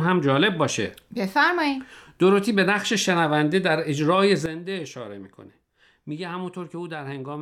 هم جالب باشه. بفرمایید. دروتی به نقش شنونده در اجرای زنده اشاره میکنه. میگه همونطور که او در هنگام